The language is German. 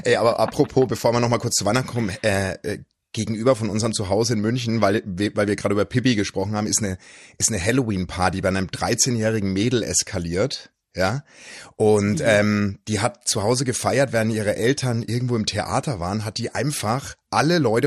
ey aber apropos, bevor wir nochmal kurz zu Weihnachten kommen, äh, äh, gegenüber von unserem Zuhause in München, weil, weil wir gerade über Pippi gesprochen haben, ist eine, ist eine Halloween-Party bei einem 13-jährigen Mädel eskaliert. Ja, und mhm. ähm, die hat zu Hause gefeiert, während ihre Eltern irgendwo im Theater waren, hat die einfach alle Leute